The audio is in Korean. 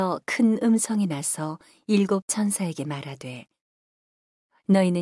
큰 음성이 나서 일곱 천사에게 말하되 너희는